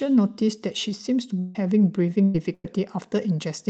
noticed that she seemed to be having breathing difficulties after ingesting